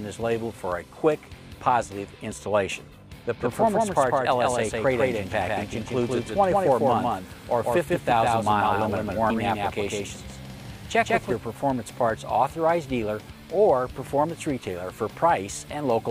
is labeled for a quick, positive installation. The Performance Parts LSA crate engine package includes a 24-month or 50,000-mile limited warranty. marine applications. Check with your Performance Parts authorized dealer or performance retailer for price and local